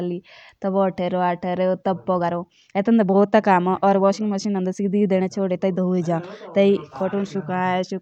पोडनो